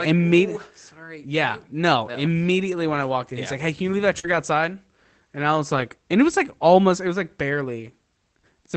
like immediately. Sorry. Yeah, no, no, Immediately when I walked in, yeah. he's like, "Hey, can you leave that drink outside?" And I was like, and it was like almost, it was like barely. It's